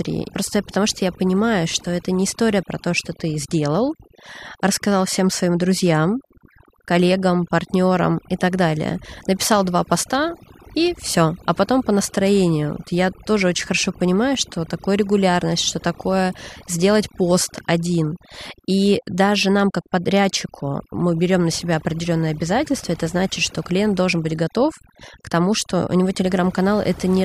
внутри. Просто потому что я понимаю, что это не история про то, что ты сделал, рассказал всем своим друзьям, коллегам, партнерам и так далее. Написал два поста, и все. А потом по настроению. я тоже очень хорошо понимаю, что такое регулярность, что такое сделать пост один. И даже нам, как подрядчику, мы берем на себя определенные обязательства. Это значит, что клиент должен быть готов к тому, что у него телеграм-канал это не,